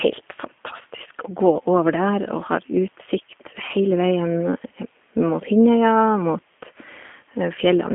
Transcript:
helt fantastisk å gå over der og har utsikt hele veien mot Hinnøya, mot fjellene